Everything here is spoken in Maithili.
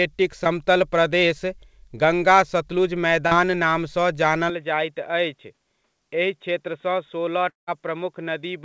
समतल प्रदेश गङ्गा सतलुज मैदान नामसँ जानल जाइत अछि, एहि क्षेत्रसँ सोलहटा प्रमुख नदी बहैत